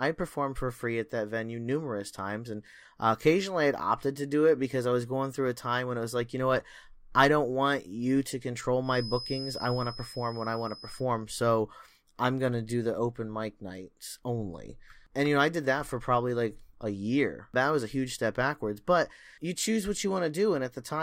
I performed for free at that venue numerous times, and uh, occasionally I'd opted to do it because I was going through a time when it was like, you know what, I don't want you to control my bookings. I want to perform when I want to perform. So I'm going to do the open mic nights only. And, you know, I did that for probably like a year. That was a huge step backwards, but you choose what you want to do. And at the time,